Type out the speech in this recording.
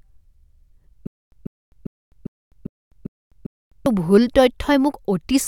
আৰু ভুল তথ্যই মোক অতিষ্ঠ